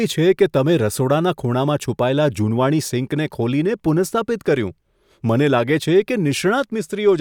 છે કે તમે રસોડાના ખૂણામાં છુપાયેલા જૂનવાણી સિંકને કેવી રીતે ખોલી અને પુનઃસ્થાપિત કરી. મને લાગે છે કે નિષ્ણાંત મિસ્ત્રીઓ